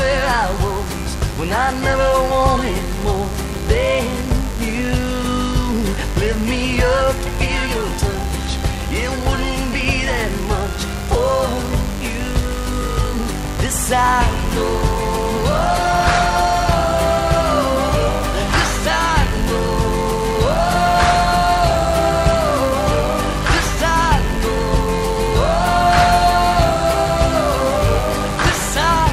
where I was when I never exato.